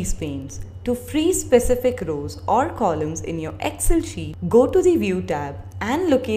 panes. To freeze specific rows or columns in your Excel sheet, go to the View tab and locate